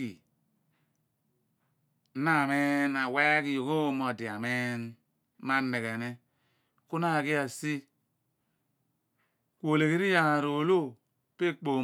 na amin awha ghi yoogh omo odi amiin madighe ni ku na aghi asi kuole ghe riyaar olooh pa ekpom